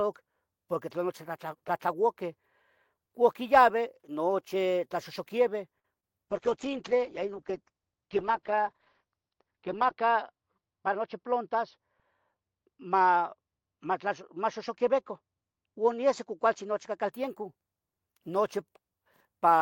porque tla nochi tlahtlauaqui uo quiyave nochi tlaxoxoquivi porqui atzinti quimacah pa nochi plontas maxoxoquivican uon iso ocachi caltienco nochi pa